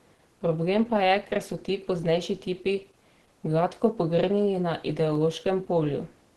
Problem pa je, ker so ti poznejši tipi gladko pogrnili na ideološkem polju.